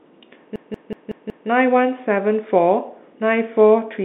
nine one seven four nine four three